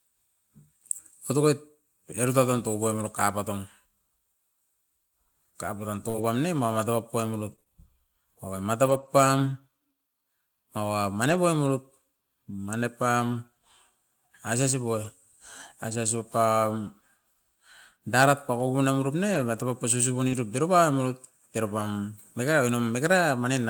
otokoit era tatan tukoi mero kapatoun. Kapaton toupan ne mamatop poimirut okai matepup pam, mawa mani muam urut mani pam aisesu poe, aisesup daroit pakupuna burut ne eva top pa susupuni top diropanut. Dero pam, mekera oinom, mekera manin